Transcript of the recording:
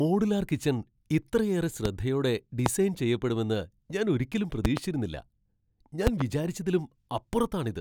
Modular kitchen ഇത്രയേറെ ശ്രദ്ധയോടെ design ചെയ്യപ്പെടുമെന്ന് ഞാൻ ഒരിക്കലും പ്രതീക്ഷിച്ചിരുന്നില്ല! ഞാൻ വിചാരിച്ചതിലും അപ്പുറത്താണ് ഇത്